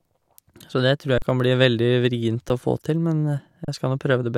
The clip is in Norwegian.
Så det tror jeg kan bli veldig vrient å få til, men jeg skal nå prøve det